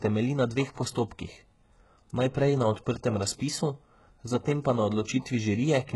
temelji na dveh postopkih, najprej na odprtem razpisu, zatem pa na odločitvi žirije,